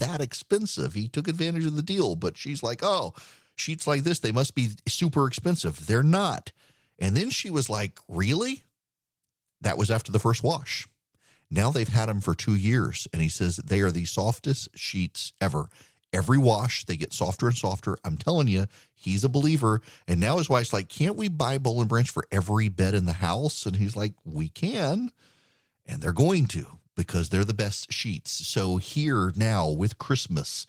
that expensive. He took advantage of the deal, but she's like, oh, sheets like this, they must be super expensive. They're not. And then she was like, really? That was after the first wash. Now they've had them for two years, and he says they are the softest sheets ever. Every wash, they get softer and softer. I'm telling you, he's a believer. And now his wife's like, Can't we buy Boll and Branch for every bed in the house? And he's like, We can. And they're going to because they're the best sheets. So here now with Christmas,